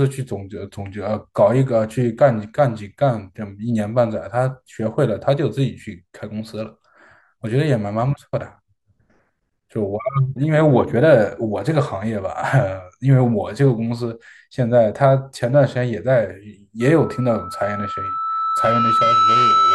去总结总结，呃搞一个去干干几干这么一年半载，他学会了，他就自己去开公司了。我觉得也蛮蛮不错的。就我，因为我觉得我这个行业吧，因为我这个公司现在，他前段时间也在也有听到有裁员的声音、裁员的消息，所以我